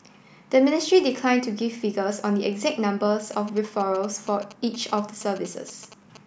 the ministry declined to give figures on the exact numbers of referrals for each of the services